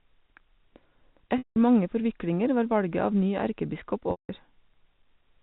mange forviklinger var valget av ny erkebiskop over.